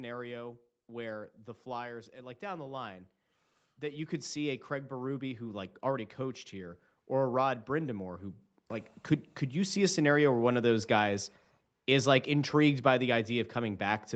scenario where the Flyers, eh, like down the line, that you could see a Craig Berube who like already coached here, or a Rod Brind'Amour who like could could you see a scenario where one of those guys is like intrigued by the idea of coming back to